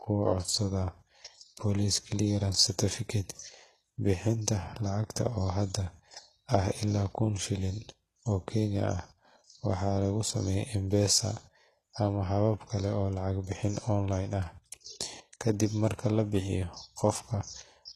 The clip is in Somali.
uu codsadaa Police Clearance Certificate. Bixinta lacagta oo hadda ah ilaa kun shilin oo Kenyan ah waxaa lagu sameeyaa M-Pesa ama habab kale oo lacag bixin online ah. Kadib marka lacagta la bixiyo, qofka